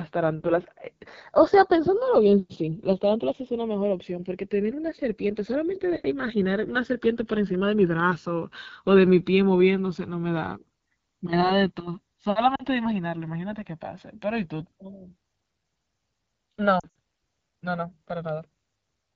las tarántulas. Eh, O sea, pensándolo bien, sí, las tarántulas es una mejor opción, porque tener una serpiente, solamente de imaginar una serpiente por encima de mi brazo o de mi pie moviéndose, no me da, Me da de todo. Solamente de imaginarlo, imagínate qué pase. Pero ¿y tú? Tú- No, no, no, para nada.